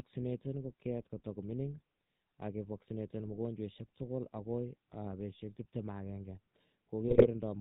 kevaksineten ngokiet ko tuko mining', ke vaksineten mogonchweshek tugul akoi petushek tiptem ak agenge. Ko ke kirindai